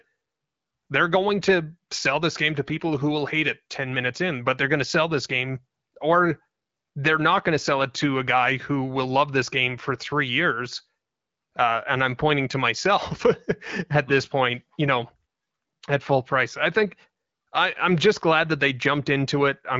They're going to sell this game to people who will hate it 10 minutes in, but they're going to sell this game or they're not going to sell it to a guy who will love this game for three years. Uh, and I'm pointing to myself at this mm-hmm. point, you know, at full price. I think I, I'm just glad that they jumped into it. I'm